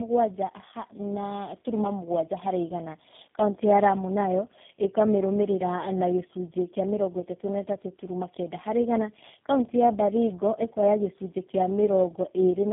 mũgwanja gaturuma mũgwanja harĩ igana, kaũntĩ ya Lamu nayo ĩkamĩrũmĩrĩra na gĩcunjĩ kĩa mĩrongo ĩtatũ gaturuma kenda harĩ igana, kaũntĩ ya Baringo ĩkoya gĩcunjĩ kĩa mĩrongo ĩrĩ